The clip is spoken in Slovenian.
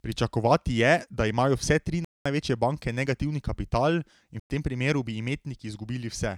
Pričakovati je, da imajo vse tri največje banke negativni kapital in v tem primeru bi imetniki izgubili vse.